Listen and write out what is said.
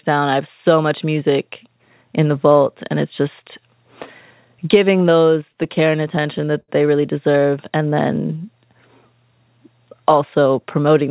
down, I have so much music in the vault, and it's just giving those the care and attention that they really deserve and then also promoting